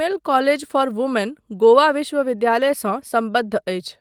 College for women Goa विश्वविद्यालयसँ सम्बद्ध अछि।